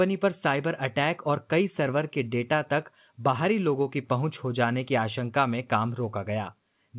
पर cyber attack और कई सर्वर के डेटा तक बाहरी लोगों की पहुंच हो जाने की आशंका में काम रोका गया